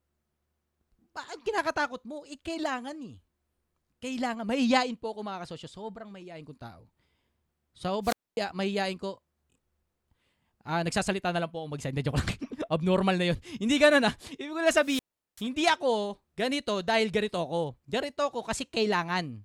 Ba, ang kinakatakot mo, eh, kailangan eh. Kailangan. Mahihiyain po ako mga kasosyo. Sobrang mahihiyain kong tao. Sobrang hiya, mahihiyain ko. Ah, nagsasalita na lang po ako mag-sign. joke lang. Abnormal na yun. Hindi ganun ah. Ibig ko na hindi ako Ganito dahil ganito ako. Ganito ako kasi kailangan.